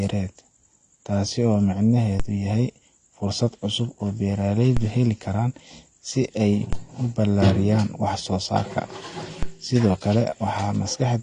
beereed, taas oo micnaheedu yahay fursad cusub oo beeraleydu heli karaan si ay u ballaariyaan wax soo saarkooda. Sidoo kale, waxaa maskaxdayda